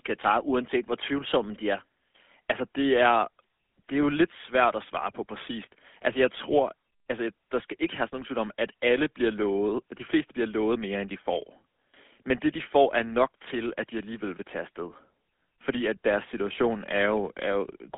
Katar, uanset hvor tvivlsomme de er? Altså, det er, det er jo lidt svært at svare på præcist. Altså, jeg tror, altså, der skal ikke have nogen tvivl om, at alle bliver lovet, at de fleste bliver lovet mere, end de får. Men det, de får, er nok til, at de alligevel vil tage afsted fordi at deres situation er jo, er jo